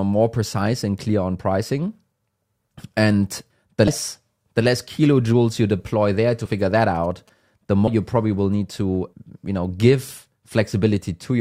more precise and clear on pricing and the less the less kilojoules you deploy there to figure that out the more you probably will need to you know give flexibility to